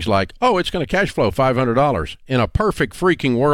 like, oh, it's going to cash flow $500 in a perfect freaking world